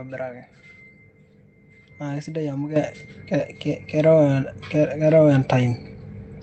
aitobiraki, naa kisidai amu kereu e time